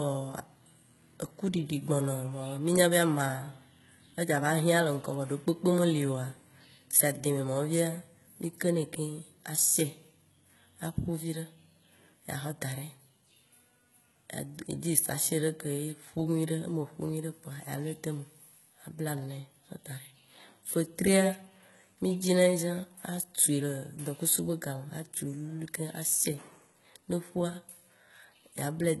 wɔ ekuɖiɖi gbɔnɔ voa mì gna be ama edza va hiã le ŋgɔ voa ɖekpe meli oa, sie ademe mawo fia, mì ke nɛ keŋ, asie aƒu viɖe ye axɔ daɖe, adzi sachet ɖe ke ƒu nyuiɖe eme ƒu nyuiɖe kpoa alɔe de eme abla ŋu nɛ axɔ daɖe. Fetria, mì dzina ye tsã atsoe le ŋdokusu be game, atsoe wuliwuli keŋ asie, neƒua, ablae